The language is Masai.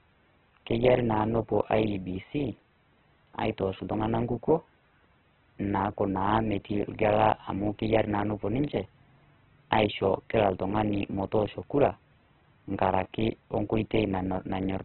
keyiari naa nepuo IEBC aitoosh iltung'anak nkunkuo naakuu naa metii orgela amu keyiari naa nepuo ninche aisho kila oltung'ani metoosho kura nkaraki nkoitoi nanyor